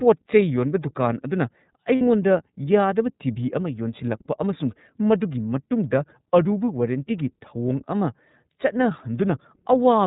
ꯄꯣꯠ-ꯆꯩ ꯌꯣꯟꯕ ꯗꯨꯀꯥꯟ ꯑꯗꯨꯅ ꯑꯩꯉꯣꯟꯗ ꯌꯥꯗꯕ ꯇꯤ.ꯚꯤ. ꯑꯃ ꯌꯣꯟꯁꯤꯜꯂꯛꯄ ꯑꯃꯁꯨꯡ ꯃꯗꯨꯒꯤ ꯃꯇꯨꯡꯗ ꯑꯔꯨꯕ ꯋꯥꯔꯦꯟꯇꯤꯒꯤ ꯊꯧꯋꯣꯡ ꯑꯃ ꯆꯠꯅꯍꯟꯗꯨꯅ ꯑꯋꯥꯕ